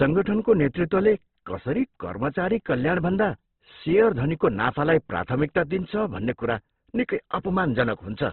सङ्गठनको नेतृत्वले कसरी कर्मचारी कल्याणभन्दा सेयरधनीको नाफालाई प्राथमिकता दिन्छ भन्ने कुरा निकै अपमानजनक हुन्छ।